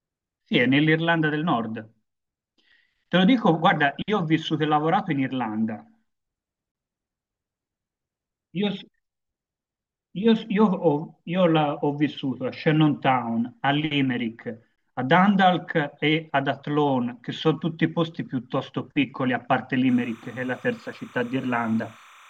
Sì, è nell'Irlanda del Nord. Te lo dico, guarda, io ho vissuto e lavorato in Irlanda. Io, s- io s- io ho, io la- ho vissuto a Shannontown, a Limerick, a Dundalk e ad Athlone, che sono tutti posti piuttosto piccoli, a parte Limerick, che è la terza città d'Irlanda.